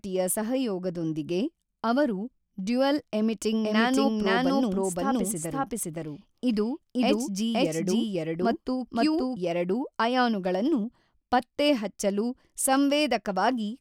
ಸಹಯೋಗದೊಂದಿಗೆ, ಅವರು dual emitting nanoprobe ಅನ್ನು ಸ್ಥಾಪಿಸಿದರು, ಇದು ಎಚ್ಜಿ ಎರಡು ಮತ್ತು ಕ್ಯು ಎರಡು ಅಯಾನುಗಳನ್ನು ಪತ್ತೆಹಚ್ಚಲು ಸಂವೇದಕವಾಗಿ